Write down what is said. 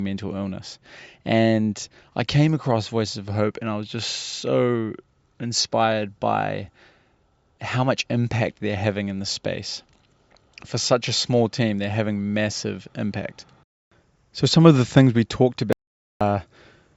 mental illness. And I came across Voices of Hope, and I was just so inspired by how much impact they're having in the space. For such a small team, they're having massive impact. So, some of the things we talked about are